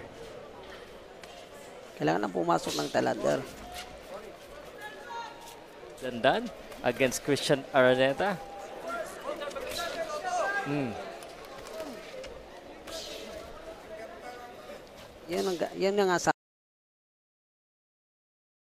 Kailangan na pumasok ng talander. Dandan against Christian Araneta. Hmm. Yan ang, yan ang sabi Ah.